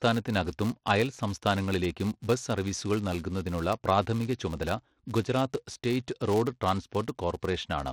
സംസ്ഥാനത്തിനകത്തും അയൽ സംസ്ഥാനങ്ങളിലേക്കും ബസ് സർവീസുകൾ നൽകുന്നതിനുള്ള പ്രാഥമിക ചുമതല ഗുജറാത്ത് സ്റ്റേറ്റ് റോഡ് ട്രാൻസ്പോർട്ട് കോർപ്പറേഷനാണ്.